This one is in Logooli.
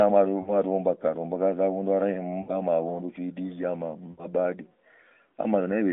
mwaluumbuka, luombokaa tza abinds arahi nomba abunds khusidijia mumabad ama niba